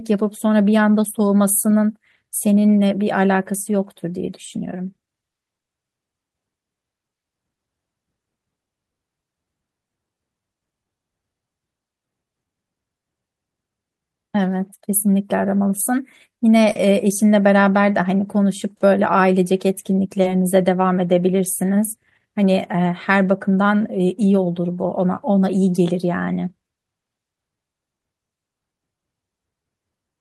yapıp sonra bir anda soğumasının seninle bir alakası yoktur diye düşünüyorum. Evet, kesinlikle aramalısın. Yine e, eşinle beraber de hani konuşup böyle ailecek etkinliklerinize devam edebilirsiniz. Hani e, her bakımdan e, iyi olur bu. Ona ona iyi gelir yani.